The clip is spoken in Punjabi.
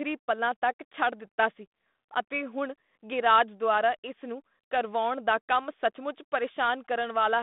ਪਲਾਂ ਤੱਕ ਛੱਡ ਦਿੱਤਾ ਸੀ, ਅਤੇ ਹੁਣ ਗ਼ੈਰਾਜ ਦੁਆਰਾ ਇਸ ਨੂੰ ਕਰਵਾਉਣ ਦਾ ਕੰਮ ਸੱਚਮੁੱਚ ਪਰੇਸ਼ਾਨ ਕਰਨ ਵਾਲਾ